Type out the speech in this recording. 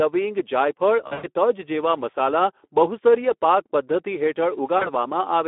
લવિંગ, જાયફળ અને તજ જેવા મસાલા બહુ સ્તરીય પાક તે પદ્ધતિ હેઠળ ઉગાડવામાં આવે